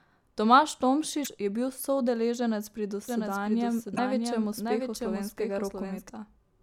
Tomaž Tomšič je bil soudeleženec pri dosedanjem največjem uspehu slovenskega rokometa.